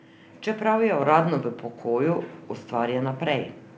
Čeprav je uradno v pokoju, ustvarja naprej.